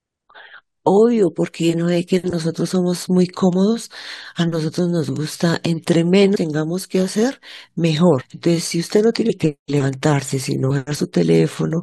Obvio, porque no es que nosotros somos muy cómodos, a nosotros nos gusta, entre menos tengamos que hacer, mejor. Entonces, si usted no tiene ni que levantarse, sino coger su teléfono,